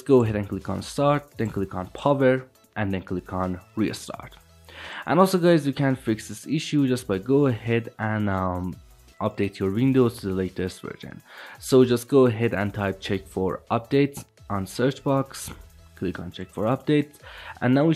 go ahead and click on start, then click on power, and then click on restart. And also guys, you can fix this issue just by go ahead and um, update your Windows to the latest version. So just go ahead and type check for updates on search box, click on check for updates, and now you